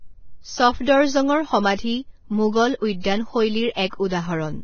ছফদৰজংৰ সমাধি মোগল উদ্যান শৈলীৰ এক উদাহৰণ।